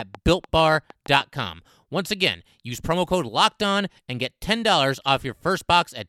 builtbar.com lockdown.com. Once again, use promo code Locked On and get $10 off your first box at